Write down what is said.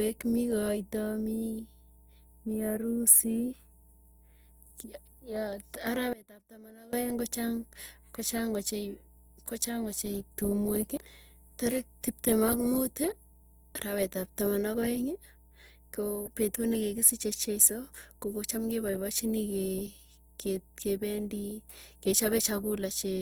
Mi koito mii, mii arusi arawet ap taman ak aeng kochang, kochang ochei. Kochang ochei tumweki, tarik tiptem ak muuti arawetaap taman ak aeng. Ko petut nikisiche cheiso ko kocham kepaipachinii kee kee, kependi kechope chakula che